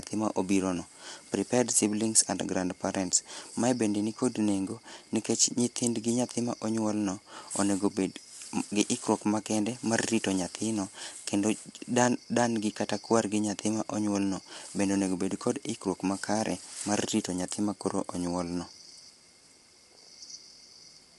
nyathi ma obiro no. prepared siblings and grand parents, mae bende nikod nengo, nikech nyithindgi nyathi ma onyuol no, onego obed gi ikruok makende mar rito nyathi no, kendo da dan gi kata kwar gi nyathi ma onyuol no, bende onego obed kod ikruok makare mar rito nyathi ma koro onyuol no